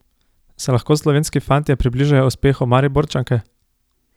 Se lahko slovenski fantje približajo uspehu Mariborčanke?